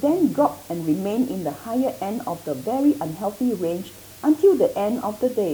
then dropped and remained in the higher end of the very unhealthy range until the end of the day